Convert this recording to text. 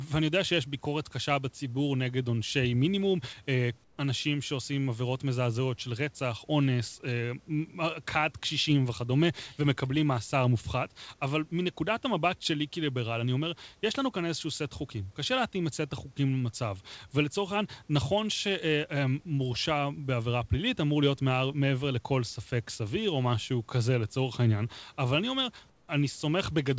ואני יודע שיש ביקורת קשה בציבור נגד עונשי מינימום, אה, אנשים שעושים עבירות מזעזעות של רצח, אונס, הכאת אה, קשישים וכדומה, ומקבלים מאסר מופחת. אבל מנקודת המבט שלי כליברל, אני אומר, יש לנו כאן איזשהו סט חוקים. קשה להתאים את סט החוקים למצב. ולצורך העניין, נכון שמורשע אה, בעבירה פלילית אמור להיות מעבר לכל ספק סביר, או משהו כזה לצורך העניין, אבל אני אומר, אני סומך בגדול